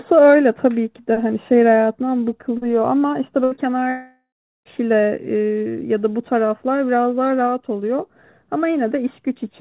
öyle tabii ki de hani şehir hayatından bıkılıyor ama işte böyle kenarda Şile e, ya da bu taraflar biraz daha rahat oluyor. Ama yine de iş güç